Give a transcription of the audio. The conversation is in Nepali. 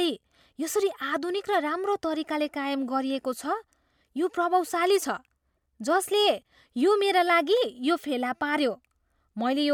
यसरी आधुनिक र राम्रो तरिकाले कायम गरिएको छ यो प्रभावशाली छ! जसले यो मेरा लागि यो फेला पाऱ्यो मैले